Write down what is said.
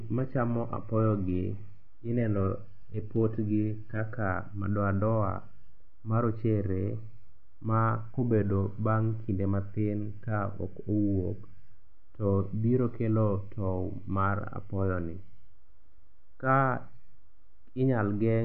machamo apoyogi ineno e potgi kaka madoadoa marochere ma kobedo bang' kinde mathin ka ok owuok to biro kelo tow mar apoyoni. Ka inyal geng'